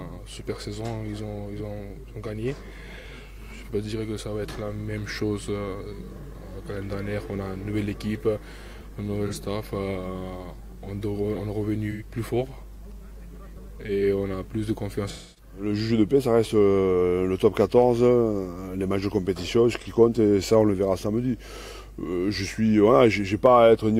super saison. Ils ont, ils ont, gagné. Je peux pas dire que ça va être la même chose euh, que l'année dernière. On a une nouvelle équipe, un nouvel staff. on est revenu plus fort et on a plus de confiance Le juge de paix, ça reste euh, le top 14, euh, les matchs de compétition, ce qui compte, et ça on le verra samedi. Euh, je suis, voilà, j'ai pas à être ni